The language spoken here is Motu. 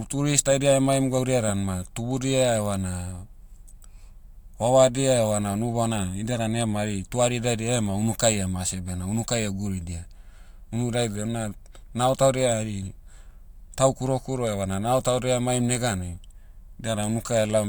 tourist haidia emaim gaudia dan ma tubudia evana, vavadia evana nubana idia dan ema hari tuari daidiai ema unukai emase bena unukai guridia. Unu daidai na, nao taudia hari, tau kurokuro evana nao taudia emaim neganai, diana unuka elaom